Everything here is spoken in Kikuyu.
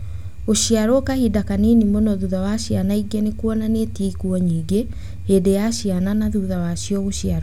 Gũciarwo kahinda kanini mũno thutha wa a ciana ingĩ nĩ kuonanĩtie kũrehe ikuũ nyingĩ, hĩndĩ ya ciana na thutha wacio gũciarwo.